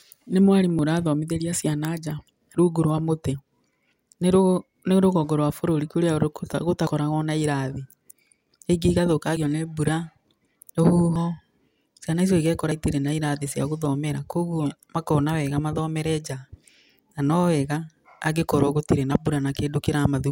Nĩ mwarimũ ũrathomithĩria ciana nja, rungu rwa mũtĩ, nĩ rũgongo rwa bũrũri kũrĩa gũtakoragwo na irathi, rĩngĩ igathũkangio nĩ mbura, rũhuho ciana icio igekora itirĩ na irathi cia gũthomera, koguo makona wega mathomere nja, na nowega angĩkorwo gũtirĩ na mbura na kĩndũ kĩramathumbũra